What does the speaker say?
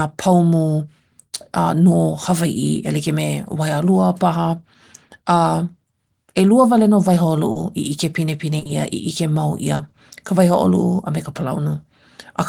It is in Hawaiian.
paumu no hawaiʻi e like me waiālua paha. a, ʻelua wale nō waihoʻoluʻu i ʻike pinepine ʻia, i ʻike mau ʻia ka waihoʻoluʻu a me ka palaunu